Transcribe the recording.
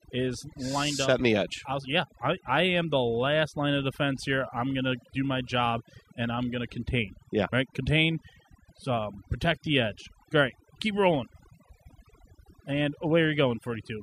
is lined up. Set the edge. I was, yeah, I, I am the last line of defense here. I'm going to do my job, and I'm going to contain. Yeah. Right? Contain, um, protect the edge. Great. Keep rolling. And where are you going, 42?